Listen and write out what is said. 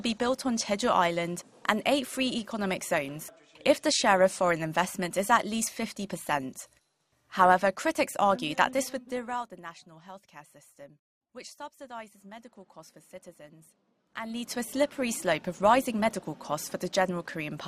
be built on Jeju Island and eight free economic zones if the share of foreign investment is at least 50%. However, critics argue that this would derail the national healthcare system, which subsidizes medical costs for citizens and lead to a slippery slope of rising medical costs for the general Korean